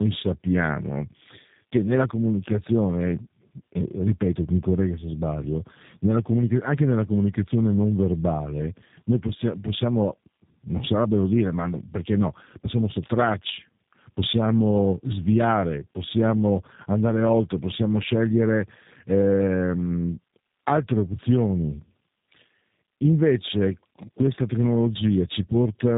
sappiamo che nella comunicazione, eh, ripeto, mi corregga se sbaglio, nella comunica- anche nella comunicazione non verbale, noi possi- possiamo, non sarà bello dire, ma no, perché no, possiamo sottrarci possiamo sviare, possiamo andare oltre, possiamo scegliere ehm, altre opzioni. Invece questa tecnologia ci porta